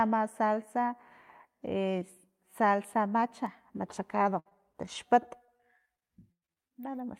ama salsa salsa macha, machacado taxpat nada mas